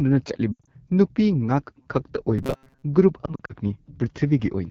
ꯆꯠꯂꯤꯕ ꯅꯨꯄꯤ ꯉꯥꯛ ꯈꯛꯇ ꯑꯣꯏꯕ ꯒ꯭ꯔꯨꯞ ꯑꯃꯈꯛꯅꯤ ꯄ꯭ꯔꯤꯊꯤꯕꯤꯒꯤ ꯑꯣꯏꯅ